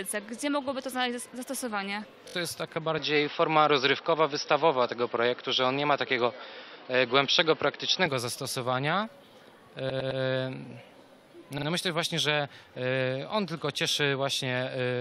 gdzie mogłoby to znaleźć zastosowanie? To jest taka bardziej forma rozrywkowa, wystawowa tego projektu, że on nie ma takiego e, głębszego, praktycznego zastosowania. E, no myślę właśnie, że on tylko cieszy właśnie